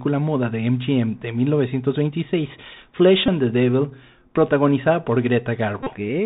moda de MGM de 1926, Flesh and the Devil, protagonizada por Greta Garbo.